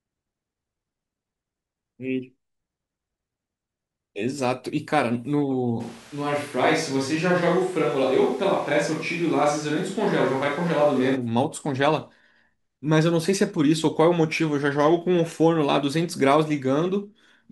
E- Exato. E, cara, no, no air fry, se você já joga o frango lá, eu pela pressa eu tiro lá, às vezes eu nem descongelo, já vai congelado mesmo, mal descongela. Mas eu não sei se é por isso ou qual é o motivo. Eu já jogo com o forno lá 200 graus ligando,